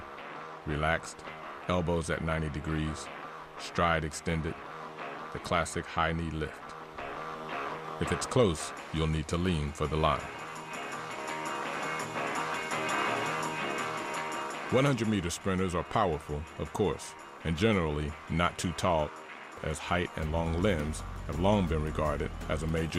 relaxed, elbows at 90 degrees, stride extended, the classic high knee lift. If it's close, you'll need to lean for the line. 100 meter sprinters are powerful, of course, and generally not too tall as height and long limbs have long been regarded as a major